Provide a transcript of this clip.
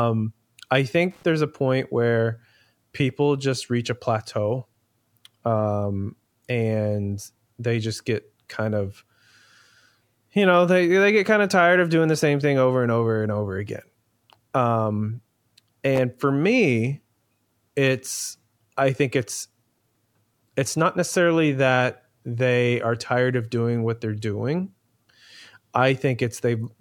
Um, I think there's a point where people just reach a plateau, um, and they just get kind of you know they they get kind of tired of doing the same thing over and over and over again um and for me, it's I think it's it's not necessarily that they are tired of doing what they're doing. I think it's they've